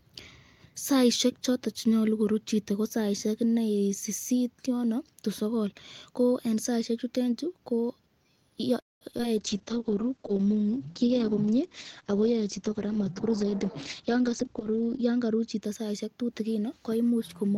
Saisyek choton chenyalu koruu ko saisyek inei sisit to sokol ko eng saisyek chutenchu yae chito koruu konukyiken komye akoyae chito koraa matkoru zaidi, yan karuu chito saisyek tutikino koimuch